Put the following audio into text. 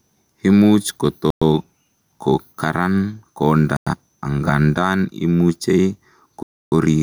imuch kotok kokaran konda angandan imuchei